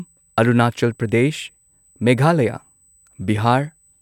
Arunachal Pradesh Meghalaya Bihar